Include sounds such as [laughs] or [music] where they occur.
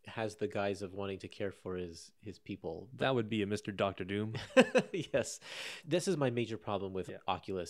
has the guise of wanting to care for his his people. That would be a Mr. Doctor Doom. [laughs] yes. This is my major problem with yeah. Occulus